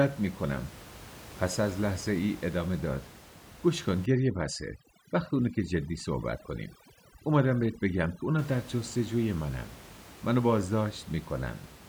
عادت میکنم پس از لحظه ای ادامه داد گوش کن گریه پسه وقت اونو که جدی صحبت کنیم اومدم بهت بگم که اونا در جستجوی منن منو بازداشت میکنن